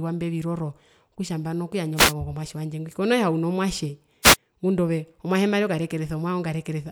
mbeviroro, okutja nambano kuyandja mbango komwatje wandje ngwi konootja uno mwatje omwatje mari okarekerisa ove movanga okarekerisa